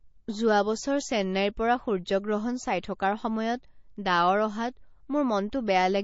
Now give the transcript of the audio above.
যোৱা বছৰ চেন্নাইৰ পৰা সূৰ্যগ্ৰহণ চাই থকাৰ সময়ত ডাৱৰ অহাত মোৰ মনটো বেয়া